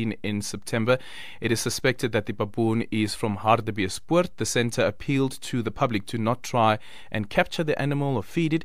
in September. It is suspected that the baboon is from Hartbeespoort. The centre appealed to the public to not try and capture the animal or feed it.